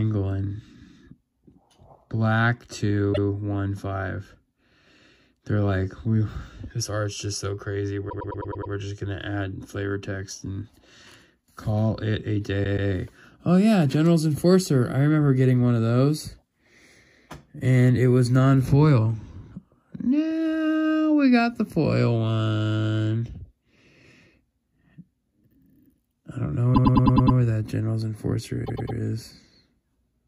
Pangolin. Black 215. They're like, we this art's just so crazy. We're just going to add flavor text and call it a day. Oh, yeah, General's Enforcer. I remember getting one of those. And it was non-foil. Now we got the foil one. I don't know where that general's enforcer is.